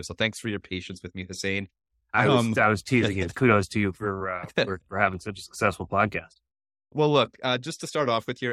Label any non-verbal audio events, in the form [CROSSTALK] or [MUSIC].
it. So thanks for your patience with me, Hussain. I was, um, I was [LAUGHS] teasing it. Kudos to you for, uh, [LAUGHS] for, for having such a successful podcast. Well, look, uh, just to start off with here,